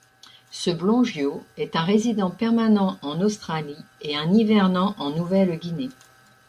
Ce blongios est un résident permanent en Australie et un hivernant en Nouvelle-Guinée.